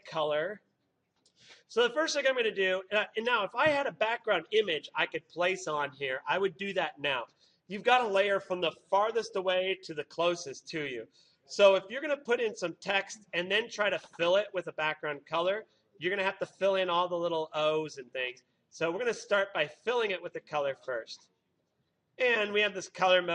color. So the first thing I'm going to do, and now if I had a background image I could place on here, I would do that now. You've got a layer from the farthest away to the closest to you. So if you're going to put in some text and then try to fill it with a background color, you're going to have to fill in all the little O's and things. So we're going to start by filling it with the color first. And we have this color